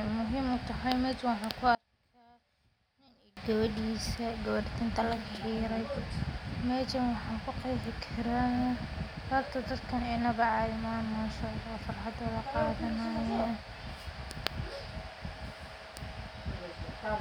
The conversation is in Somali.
muhiim utahay meshan waxan ku arka nin iyo gawadisa, gewer tintaa laga xire, meshan waxan ku qeexi karaa habka dadkan inawa cadhi maaha manshaallah farxadodha qadhanayo.